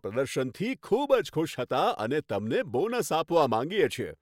પ્રદર્શનથી ખૂબ જ ખુશ હતા અને તમને બોનસ આપવા માંગીએ છીએ.